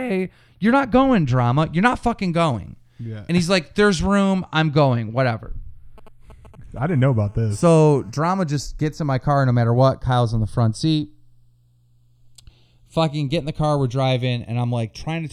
You're not going, drama. You're not fucking going. Yeah. And he's like, "There's room. I'm going. Whatever." I didn't know about this. So drama just gets in my car no matter what. Kyle's on the front seat. Fucking get in the car. We're driving, and I'm like trying to